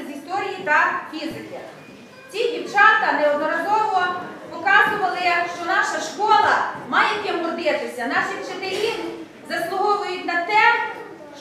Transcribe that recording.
з історії та фізики. Ці дівчата неодноразово показували, що наша школа має ким гордитися. Наші вчителі заслуговують на те,